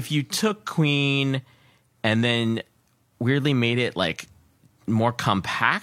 if you took Queen, and then weirdly made it like more compact